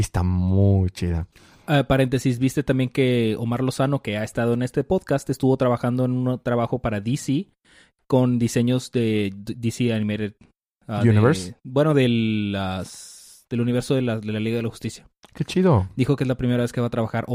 está muy chida. Eh, paréntesis, viste también que Omar Lozano que ha estado en este podcast estuvo trabajando en un trabajo para DC con diseños de DC Animated Ah, Universe. bueno, de las, del universo de la, Ley Liga de la Justicia. Qué chido. Dijo que es la primera vez que va a trabajar